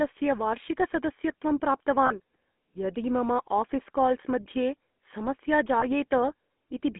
वार्षिकसदस्यत्वं प्राप्तवान्, यदि मम आऴीस् काल्स् मध्ये समस्या जायेत इति